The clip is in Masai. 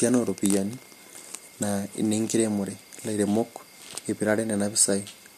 esiana oropiyiani , naa inenkiremore , ilairemok ipirare nena pisai